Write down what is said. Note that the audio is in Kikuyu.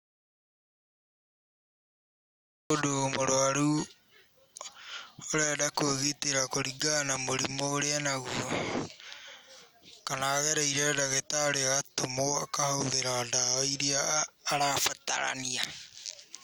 mũndũ mũrwaru ũrenda kwĩgitĩra kũringana na mũrimũ ũrĩa enaguo, kana agereire ndagĩtarĩ agatũmwo akahũthĩra ndawa iria arabatarania.